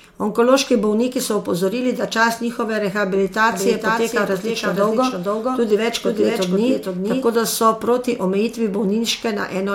Onkološki bolniki so opozorili, da čas njihove rehabilitacije poteka različno dolgo, tudi več kot leto dni, tako da so proti omejitvi bolniške na eno